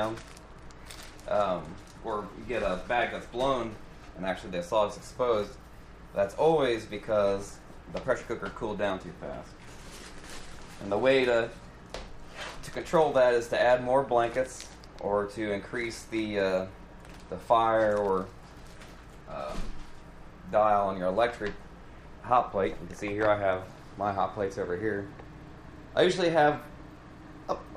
down. Um, or you get a bag that's blown and actually the solids exposed. That's always because the pressure cooker cooled down too fast. And the way to to control that is to add more blankets or to increase the uh, the fire or um, dial on your electric hot plate. You can see here I have my hot plates over here. I usually have a,